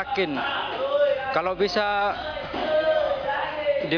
yakin. Kalau bisa di